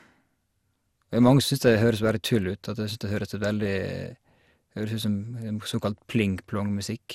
Mange syns det høres bare tull ut, at de syns det høres det veldig høres ut som såkalt pling-plong-musikk.